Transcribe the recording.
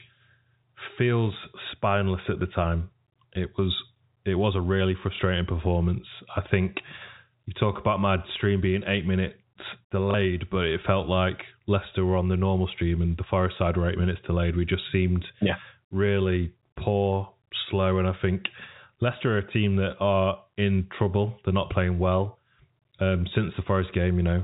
feels spineless at the time. It was it was a really frustrating performance. I think you talk about my stream being eight minute delayed, but it felt like Leicester were on the normal stream and the Forest side were eight minutes delayed. We just seemed yeah. really poor, slow, and I think Leicester are a team that are in trouble. They're not playing well um, since the Forest game. You know,